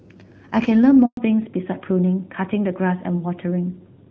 I can learn more things beside pruning cutting the grass and watering